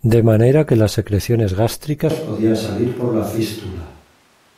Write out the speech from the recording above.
De manera que las secreciones gástricas podían salir por la fístula.